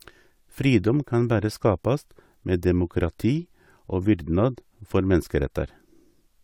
Fridom kan berre skapast med demokrati og vyrdnad for menneskerettar.